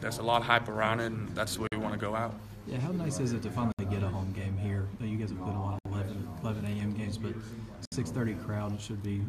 There's a lot of hype around it, and that's the way we want to go out. Yeah, how nice is it to finally get a home game here? You guys have played a lot of 11, 11 a.m. games, but 6:30 crowd should be.